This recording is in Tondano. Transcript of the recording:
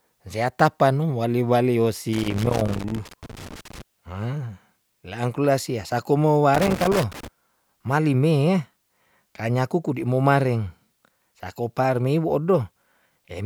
sea tapanu wali wali yosi meong wuh "hah" langkula sia sakumou wareng kalo mali me ka nyaku kude mo mareng sako parmew odoh eme